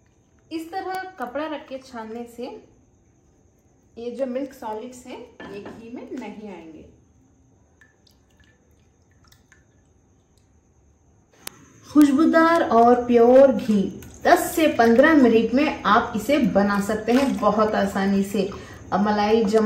इस तरह कपड़ा रख के छानने से ये जो मिल्क सॉलिड्स हैं ये घी में नहीं आएंगे खुशबूदार और प्योर घी 10 से 15 मिनट में आप इसे बना सकते हैं बहुत आसानी से अब मलाई